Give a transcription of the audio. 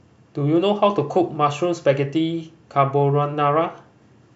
do you know how to cook Mushroom Spaghetti Carbonara